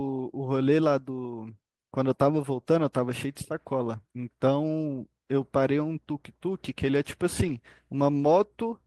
o rolê lá do. Quando eu tava voltando, eu tava cheio de sacola. Então, eu parei um tuk-tuk, que ele é tipo assim, uma moto,